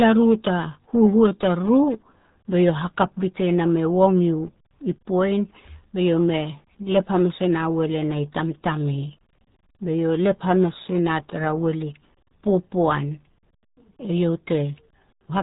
aru ta huhua tariru", be iau hakap bitan nam e Wong Yu i Poin be iau me lep hamas e na uel e nah Tamtame, be iau lep hamas sina tara uel i popoan. Eiau te,